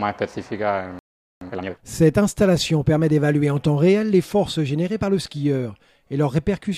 cette installation permet d'évaluer en temps réel les forces générées par le skieur et leurs répercussions